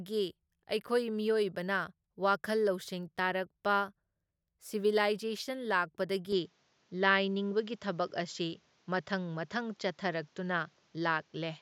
ꯑꯩꯈꯣꯏ ꯃꯤꯑꯣꯏꯕꯅ ꯋꯥꯈꯜ ꯂꯧꯁꯤꯡ ꯇꯥꯔꯛꯄ ꯁꯤꯕꯤꯂꯥꯏꯖꯦꯁꯟ ꯂꯥꯛꯄꯗꯒꯤ ꯂꯥꯏꯅꯤꯡꯕꯒꯤ ꯊꯕꯛ ꯑꯁꯤ ꯃꯊꯪ ꯃꯊꯪ ꯆꯠꯊꯔꯛꯇꯨꯅ ꯂꯥꯛꯂꯦ꯫